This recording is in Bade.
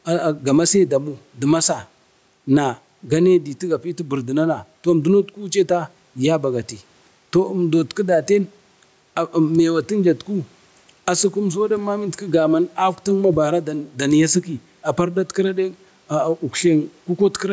ga mase dawin to umduno ku wucenta yaba sati, mewatunja asikin no rammani gaman akwtan mabara a parɗat kira nek uktlen kukok kira